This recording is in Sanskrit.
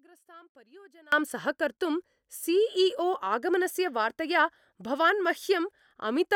परियोजनां सहकर्तुं सि.ई.ओ. आगमनस्य वार्तया भवान् मह्यम् अमितम्